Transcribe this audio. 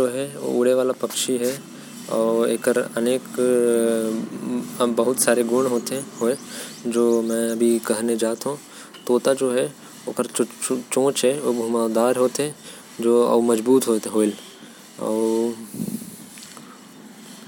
एक उड़े वाला पक्षी हवे। जेकर विशेषता हवे। एकर चोंच नुकीला होथे। और मजबूत होथे।